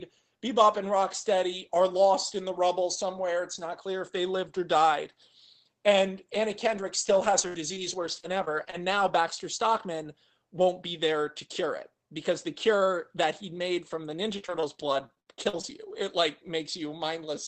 Bebop and Rocksteady are lost in the rubble somewhere. It's not clear if they lived or died. And Anna Kendrick still has her disease worse than ever. And now Baxter Stockman won't be there to cure it because the cure that he made from the Ninja Turtles blood kills you. It like makes you mindless